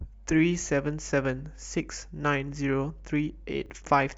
three seven seven six nine Zero three eight five